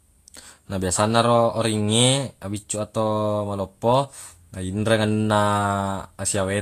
na biasanna ro oringnge mabiccuq atau maloppo yinreng anunna siawe